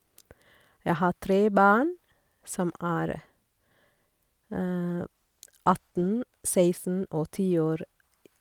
Jeg har tre barn, som er atten, seksten og ti år